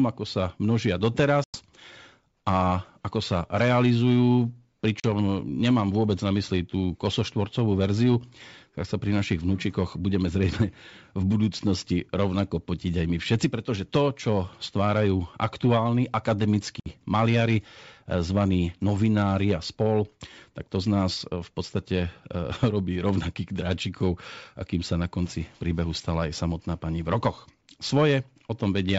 ako sa množia doteraz a ako sa realizujú pričom nemám vôbec na mysli tú kosoštvorcovú verziu, tak sa pri našich vnúčikoch budeme zrejme v budúcnosti rovnako potiť aj my všetci, pretože to, čo stvárajú aktuálni akademickí maliari, eh, zvaní novinári a spol, tak to z nás eh, v podstate eh, robí rovnakých dráčikov, akým sa na konci príbehu stala aj samotná pani v rokoch. Svoje o tom vedia